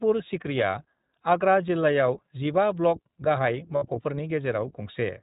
सीकरीया आगरा जिल्लायाव जिबा ब्लक गाहाय मावख'फोरनि गेजेराव गंसे।